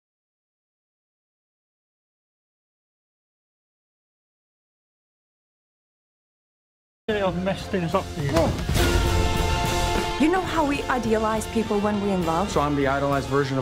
feeling I've messed things up for you. You know how we idealize people when we're in love? So I'm the idolized version of